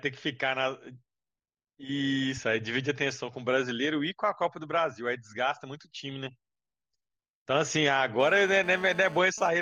ter que ficar na. Isso, aí divide a atenção com o brasileiro e com a Copa do Brasil. Aí desgasta muito o time, né? Então, assim, agora não é, não é- não é bom eles saírem,